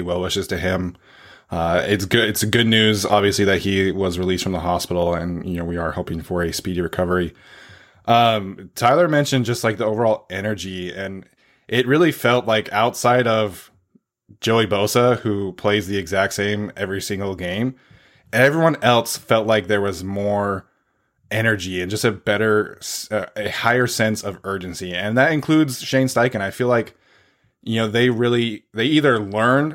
well wishes to him. Uh, it's good. It's good news, obviously, that he was released from the hospital, and you know we are hoping for a speedy recovery. Um, Tyler mentioned just like the overall energy, and it really felt like outside of Joey Bosa, who plays the exact same every single game, everyone else felt like there was more energy and just a better, uh, a higher sense of urgency. And that includes Shane Steichen. I feel like, you know, they really, they either learned